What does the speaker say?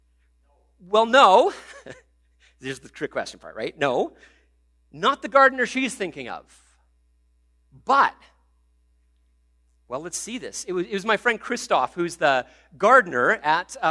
No. Well, no. There's the trick question part, right? No. Not the gardener she's thinking of. But, well, let's see this. It was, it was my friend Christoph, who's the gardener at